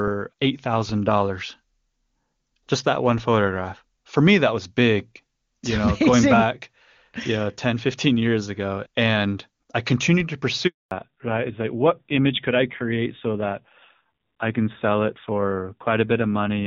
eight thousand dollars. Just that one photograph. For me, that was big. You know, going back, yeah, you know, 10, 15 years ago, and I continued to pursue that. Right? It's like, what image could I create so that I can sell it for quite a bit of money